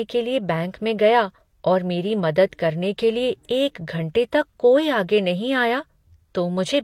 के लिए बैंक में गया और मेरी मदद करने के लिए एक घंटे तक कोई आगे नहीं आया तो मुझे